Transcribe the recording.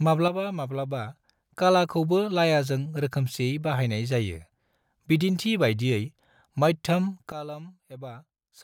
माब्लाबा माब्लाबा, कालाखौबो लायाजों रोखोमसेयै बाहायनाय जायो, बिदिन्थि बायदियै मध्यम कालम एबा